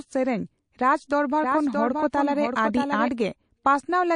ᱥᱮᱨᱮᱧ ᱨᱟᱡᱽ ᱫᱚᱨᱵᱟᱨ ᱠᱷᱚᱱ ᱦᱚᱲ ᱠᱚ ᱛᱟᱞᱟᱨᱮ ᱟᱹᱰᱤ ᱟᱸᱴᱛᱮ ᱯᱟᱥᱱᱟᱣ